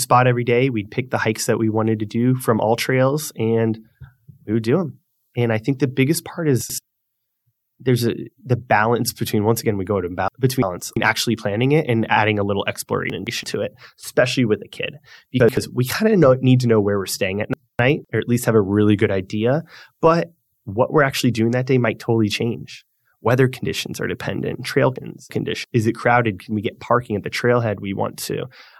spot every day. We'd pick the hikes that we wanted to do from AllTrails and we would do them. And I think the biggest part is there's a the balance between once again we go to balance between actually planning it and adding a little exploration into it, especially with a kid, because we kind of need to know where we're staying at night or at least have a really good idea. But what we're actually doing that day might totally change weather conditions are dependent, trail conditions. Is it crowded? Can we get parking at the trailhead we want to?